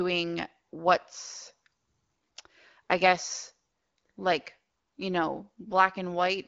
doing what's i guess like you know, black and white